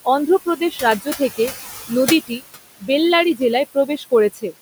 অন্ধ্রপ্রদেশ রাজ্য থেকে নদীটি বেল্লারি জেলায় প্রবেশ করেছে।